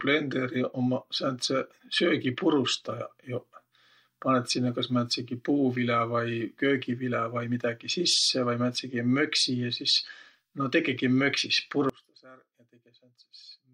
blenderiq ummaq sääntseq söögipurustajaq joq. Panõt sinnäq määntsegi puuvilä vai köögivilä vai midägi sisse, vai määntsegi möksi ja sis, no tegegi möksis ja purustas ärq ja tege sääntses